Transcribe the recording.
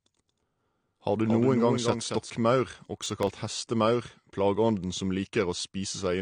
Har du noen gang sett stokkmaur, også kalt hestemaur, plageånden som liker å spise seg